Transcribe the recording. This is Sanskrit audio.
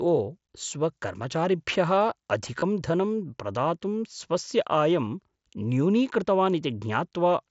स्वकर्मचारिभ्यः अधिकं धनं प्रदातुं स्वस्य आयं न्यूनीकृतवान् इति ज्ञात्वा